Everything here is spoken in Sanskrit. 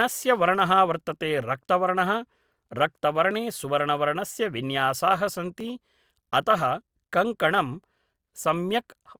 वर्णः वर्तते रक्तवर्णः रक्तवर्णे सुवर्णवर्णस्य विन्यासाः सन्ति अतः कङ्कणं सम्यक्